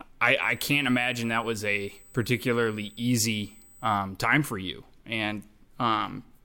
I, I can't imagine that was a particularly easy um, time for you. And um,